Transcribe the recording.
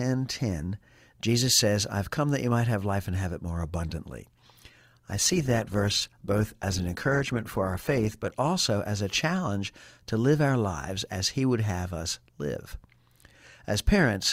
10:10, 10, 10, Jesus says, "I've come that you might have life and have it more abundantly." I see that verse both as an encouragement for our faith, but also as a challenge to live our lives as He would have us live. As parents,